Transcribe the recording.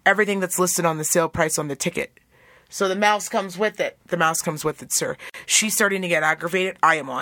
Everything that's listed on the sale price on the ticket. So the mouse comes with it. The mouse comes with it, sir. She's starting to get aggravated. I am